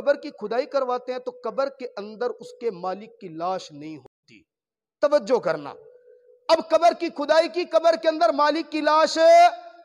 cover की खुदाई करवाते हैं तो कबर के अंदर उसके मालिक की लाश नहीं होती तवज्जो करना अब कबर की खुदाई की कबर के अंदर मालिक की लाश